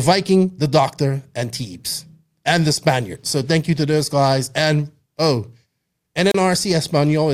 Viking, the Doctor, and Teebs, and the Spaniard. So thank you to those guys. And oh, NNRC Espanol